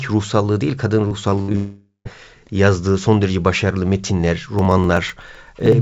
ruhsallığı değil kadın ruhsallığı yazdığı son derece başarılı metinler, romanlar e,